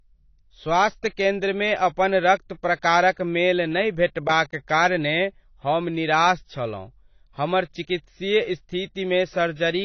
स्वास्थ्य केन्द्रमे अपन रक्त प्रकारक मेल नहि भेटबाक कारणेँ हम निराश छलहुँ। हमर चिकित्सीय स्थितिमे सर्जरीक